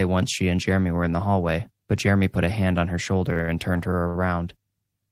once she and Jeremy were in the hallway, but Jeremy put a hand on her shoulder and turned her around.